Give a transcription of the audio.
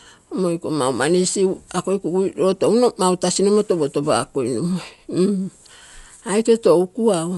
Mmo iko maumani isigu akoi kugui touno mau tasi no moto uotopakoinugui aike tou kua go